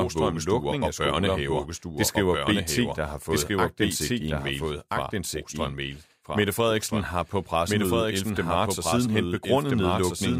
Brostrøm lukning af skoler, vuggestuer og børnehaver. Det skriver BT, der har fået agtindsigt i en mail fra Brostrøm. Mette Frederiksen har på pressemøde 11. marts og sidenhen